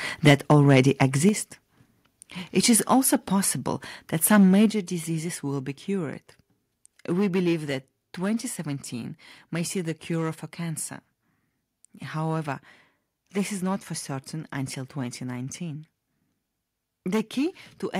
that already exist. It is also possible that some major diseases will be cured. We believe that 2017 may see the cure for cancer. However, this is not for certain until 2019. The key to